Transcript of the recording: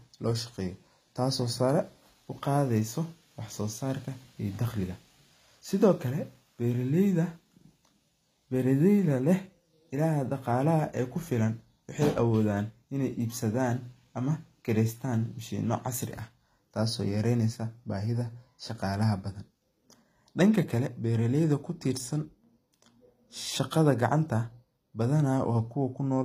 oo shaqeyo tasi oo sara u qadheysa wax sosarka bulshaada daqliga eh, sithokale beera leyda leh ilaha daqalaha kufilan waxee awodhan in ee ibsadan mashimo ama ee gatan tas oo yareynesa bahidha shaqalaha, danka kale beera leyda kutirsan shaqaada gacanta ah waa kuwa kunol